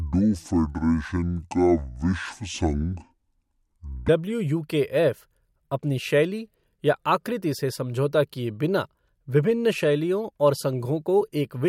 dough federation का विश्व संघ, डब्ल्यू यू के एफ़, अपनी शैली या आकृति से समझौता किए बिना, विभिन्न शैलियों और संघों को एक